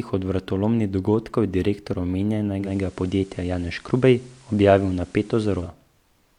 od vratolomnih dogodkov je direktor omenjenega podjetja Janez Škrubej objavil napeto zaroto.